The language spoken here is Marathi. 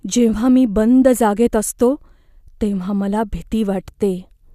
जेव्हा मी बंद जागेत असतो तेव्हा मला भीती वाटते.